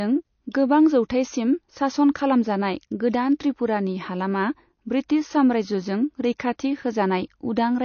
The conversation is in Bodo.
गोबां जौथाइसिम सासन खालामजानाय गोदान त्रिपुरानि हालामा ब्रिटिश साम्रायजोजों रैखाथि होजानाय उदां